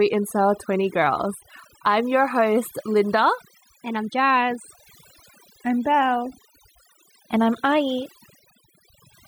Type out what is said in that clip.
and Sour 20 girls. I'm your host, Linda. And I'm Jazz. I'm Belle. And I'm Ai.